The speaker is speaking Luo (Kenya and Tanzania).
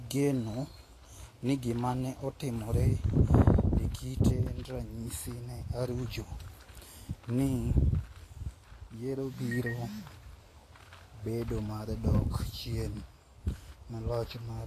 geno ni gima ne otimore Okite en ranyisi ne Arujo, ni yiero biro bedo mar dok chien ne loch mar